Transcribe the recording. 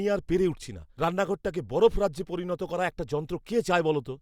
নিয়ে আর পেরে উঠছি না। রান্নাঘরটাকে বরফরাজ্যে পরিণত করা একটা যন্ত্র কে চায় বলো তো?